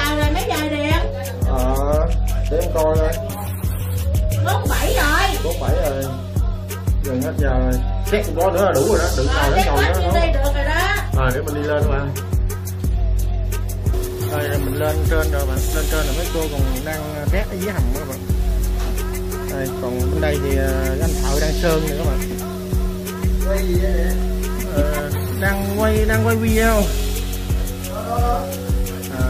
có bảy rồi ờ, gần hết giờ rồi chắc có nữa là đủ rồi đó đừng ngồi đến ngồi nữa rồi ờ, để mình đi lên các bạn rồi mình lên trên rồi bạn lên trên là mấy cô còn đang rét à, ở dưới hầm đó bạn đây, còn bên đây thì à, anh thợ đang sơn nữa các bạn quay gì vậy? Ờ, đang quay đang quay video à. Ờ.